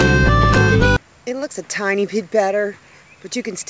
It looks a tiny bit better, but you can